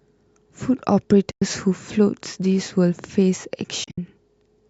food operators who flouts this will face action